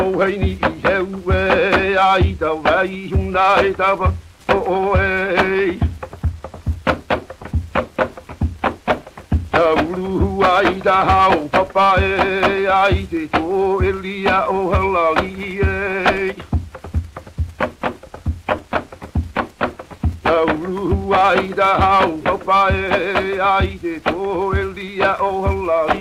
heini i heu e ai tau vei humna e tabako e Tauru ai da hau papa e ai te tō e lia o halali e Aida hau h a pae, aide ko el dia o h a l a